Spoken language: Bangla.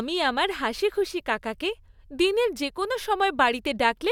আমি আমার হাসিখুশি কাকাকে দিনের যে কোনও সময় বাড়িতে ডাকলে